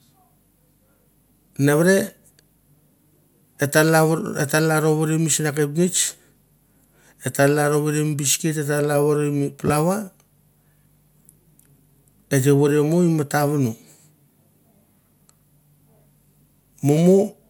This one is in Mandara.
havare etalur etlaro misna mi kepnits etalavure mi biscuit etlavare mi flour eter vove mu mat a vono mumu